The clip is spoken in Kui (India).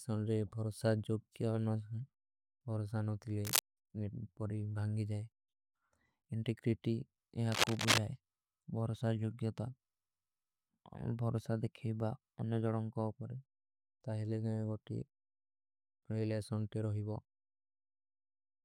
ଲେଶନ ଜୋ ଭରସାଦ ଜୋଗ୍ଯତା ଭରସାଦ। ନୋତିଲେ ଭରସାଦ ଭାଗୀ ଜାଏ। ଇଂଟେଗ୍ରୀଟୀ ଯହାଁ କୋ ବୁଜାଏ ଭରସାଦ ଜୋଗ୍ଯତା।